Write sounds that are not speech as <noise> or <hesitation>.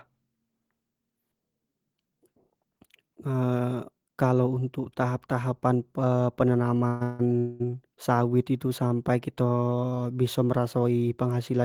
<hesitation> kalau untuk tahap- tahapan penanaman sawit itu sampai kito <hesitation> biso ngerasoi penghasilan